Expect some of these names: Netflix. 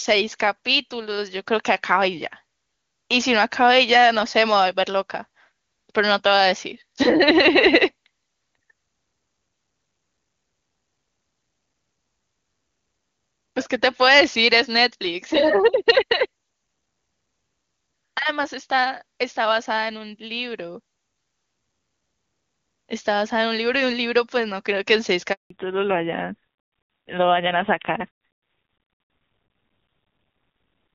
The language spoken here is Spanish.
seis capítulos, yo creo que acaba y ya. Y si no acaba y ya, no sé, me voy a volver loca, pero no te voy a decir. Pues, ¿qué te puedo decir? Es Netflix. Además está, está basada en un libro. Está basada en un libro y un libro, pues no creo que en seis capítulos lo vayan, lo vayan a sacar.